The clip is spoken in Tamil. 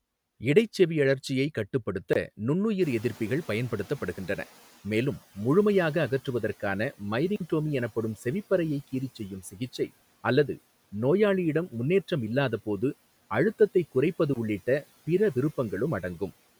இடைச்செவியழற்சியைக் கட்டுப்படுத்த நுண்ணுயிர் எதிர்ப்பிகள் பயன்படுத்தப்படுகின்றன, மேலும் முழுமையாக அகற்றுவதற்கான மைரிங்டோமி எனப்படும் செவிப்பறையைக் கீறி செய்யும் சிகிச்சை , அல்லது நோயாளியிடம் முன்னேற்றம் இல்லாதபோது அழுத்தத்தைக் குறைப்பது உள்ளிட்ட பிற விருப்பங்களும் அடங்கும்.